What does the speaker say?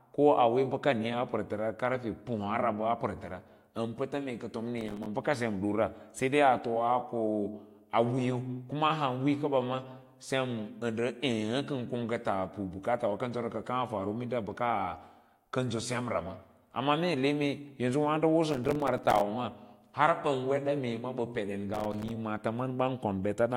ko auwe baka niiya partana karfe pu ahtaa rab a partns an pats mee ka tom ni a ya ma asibiti sem dura said ai a woa toa ko awiiyo kura han awiyy o ba maa sem a nda aa kanga nga ko laa kwan butakawa kansora minda waso waado wosa wo nda mar ta wa maa har ban wede mee ba peden ngawa hii maataman ban kon kono bets